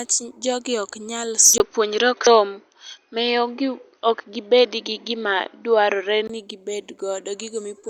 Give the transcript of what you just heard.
jogi ok nyal jopunjre ok som miyo gi ok gibed gi gima dwarore ni gibed godo gigo mipuonjo